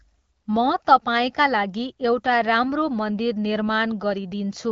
म तपाईँका लागि एउटा राम्रो मन्दिर निर्माण गरिदिन्छु।